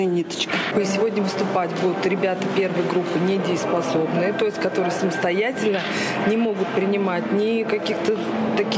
ниточкой. Сегодня выступать будут ребята первой группы недееспособные, то есть которые самостоятельно не могут принимать ни каких-то таких